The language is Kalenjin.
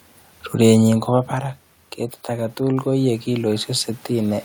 Rurenyin kobo barak. Ketit agetugul koiye kiloisiek sitini